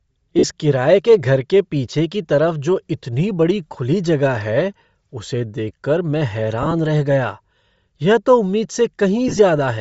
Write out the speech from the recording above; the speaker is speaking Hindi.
इस किराये के घर के पीछे की तरफ़ जो इतनी बड़ी खुली जगह है उसे देख कर मैं हैरान रह गया, यह तो उम्मीद से कई ज़्यादा है।